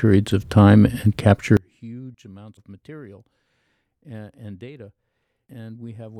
periods of time and capture huge amounts of material and, uh, and data, and we have